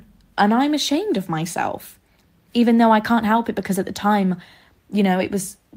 and I'm ashamed of myself. Even though I can't help it because at the time, you know, it was